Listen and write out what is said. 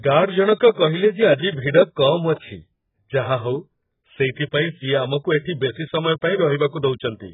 ଗାର୍ଡ଼୍‌ଜଣକ କହିଲେ ଯେ ଆଜି ଭିଡ଼ କମ୍ ଅଛି । ଯାହାହଉ, ସେଇଥିପାଇଁ ସିଏ ଆମକୁ ଏଠି ବେଶି ସମୟ ପାଇଁ ରହିବାକୁ ଦଉଚନ୍ତି ।